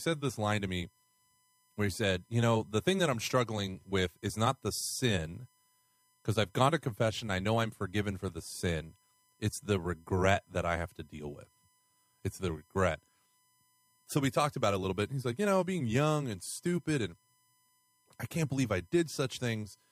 said this line to me where he said, you know, the thing that I'm struggling with is not the sin, because I've gone to confession. I know I'm forgiven for the sin. It's the regret that I have to deal with. It's the regret. So we talked about it a little bit. He's like, you know, being young and stupid and I can't believe I did such things